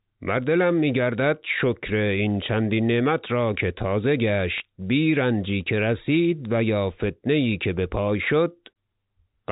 بر دلم گردد شکر این چندین نعمت را که تازه گشت بیرنجی که رسید و یا فتنه ای که به پای شد